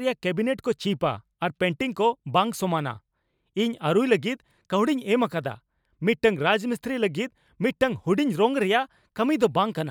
ᱨᱮᱭᱟᱜ ᱠᱮᱵᱤᱱᱮᱴ ᱠᱚ ᱪᱤᱯᱼᱟ ᱟᱨ ᱯᱮᱱᱴᱤᱝ ᱠᱚ ᱵᱟᱝ ᱥᱚᱢᱟᱱᱟ ᱾ ᱤᱧ ᱟᱹᱨᱩᱭ ᱞᱟᱹᱜᱤᱫ ᱠᱟᱹᱣᱰᱤᱧ ᱮᱢ ᱟᱠᱟᱫᱟ, ᱢᱤᱫᱴᱟᱝ ᱨᱟᱡᱽᱢᱤᱥᱛᱨᱤ ᱞᱟᱹᱜᱤᱫ ᱢᱤᱫᱴᱟᱝ ᱦᱩᱰᱤᱧ ᱨᱚᱝ ᱨᱮᱭᱟᱜ ᱠᱟᱹᱢᱤ ᱫᱚ ᱵᱟᱝ ᱠᱟᱱᱟ